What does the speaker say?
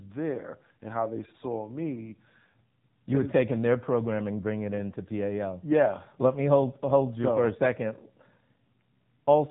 there and how they saw me. You were taking their programming, bring it into PAL. Yeah. Let me hold hold you so, for a second. All